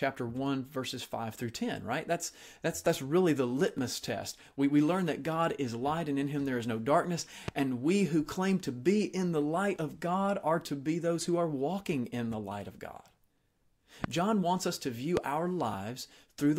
chapter 1, verses 5 through 10, right? That's that's that's really the litmus test. We, we learn that God is light and in him there is no darkness, and we who claim to be in the light of God are to be those who are walking in the light of God. John wants us to view our lives through the